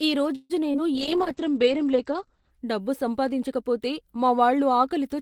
ఈరోజు నేను ఏ మాత్రం బేరం లేక, డబ్బు సంపాదించకపోతే, మా వాళ్ళు ఆకలితో